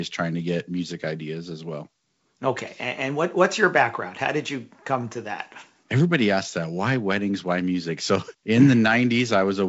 trying to get music ideas as well. Okay. And what, what's your background? How did you come to that? Everybody asks that. Why weddings? Why music? So in the 90s, I was a